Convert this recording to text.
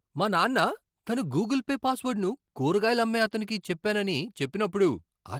మా నాన్న తన గూగుల్ పే పాస్వర్డ్ను కూరగాయలు అమ్మే అతనికి చెప్పానని చెప్పినప్పుడు